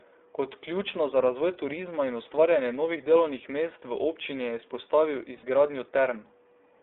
Kot ključno za razvoj turizma in ustvarjanje novih delovnih mest v občini je izpostavil izgradnjo term.